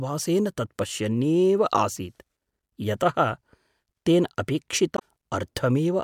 अविश्वासेन तत् पश्यन्नेव आसीत्, यतः तेन अपेक्षितात् अर्धमेव